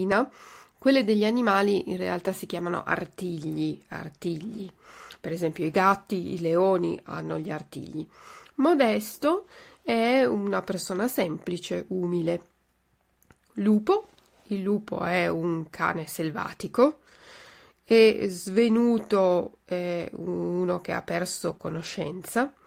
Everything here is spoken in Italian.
Quelle degli animali in realtà si chiamano artigli, artigli. Per esempio i gatti, i leoni hanno gli artigli. Modesto è una persona semplice, umile. Lupo, il lupo è un cane selvatico e svenuto è uno che ha perso conoscenza.